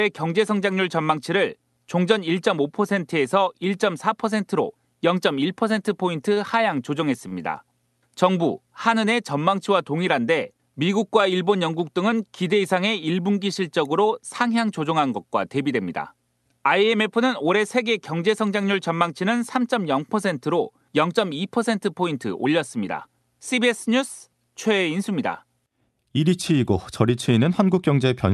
경제 성장률 전망치를 종전 1.5%에서 1.4%로 0.1%포인트 하향 조정했습니다. 정부, 한은의 전망치와 동일한데 미국과 일본, 영국 등은 기대 이상의 1분기 실적으로 상향 조정한 것과 대비됩니다. IMF는 올해 세계 경제 성장률 전망치는 3.0%로 0.2%포인트 올렸습니다. CBS 뉴스 최인수입니다. 이리 치이고 저리 치이는 한국 경제의